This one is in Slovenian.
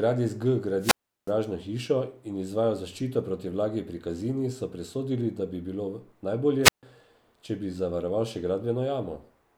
Gradis G gradil garažno hišo in izvajal zaščito proti vlagi pri Kazini, so presodili, da bi bilo najbolje, če bi zavaroval še gradbeno jamo.